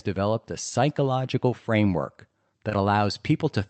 developed a psychological framework that allows people to